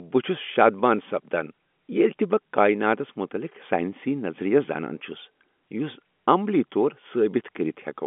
بہ چھُس شادمان سپدان ییٚلہ تہ بہ کائناتس متعلق سائنسی نظریہٕ زانان چھُس یُس عملی طور ثأبت کٔرتھ ہیکو